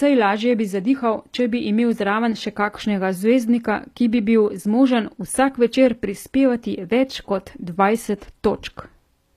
lažje bi zadihal, če bi imel zraven še kakšnega zvezdnika, ki bi bil zmožen vsak večer prispevati več kot dvajset točk.